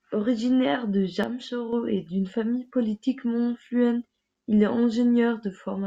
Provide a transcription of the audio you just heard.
Originaire de Jamshoro et d'une famille politiquement influente, il est ingénieur de formation.